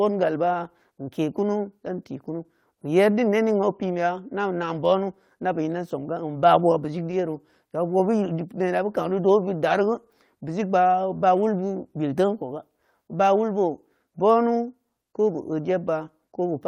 bon gal ba in ke kunu dan ti kunu i yar din ne ningma o pinbeya na nan boonu ina beu in dan som garu baah bo’a beu sig di yeru nena beu kang du doobe bud beu dari geu beu zig baah baah wul de bil ting i koga baah wul boo boonu ko beu ead yebba ko beu pa